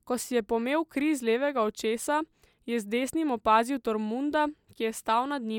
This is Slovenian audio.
Ko si je pomel kri z levega očesa, je z desnim opazil Tormunda, ki je stal nad